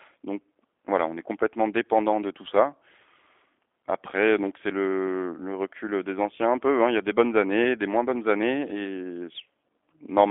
Donc voilà, on est complètement dépendant de tout ça. Après, donc c'est le, recul des anciens un peu. Hein. Il y a des bonnes années, des moins bonnes années, et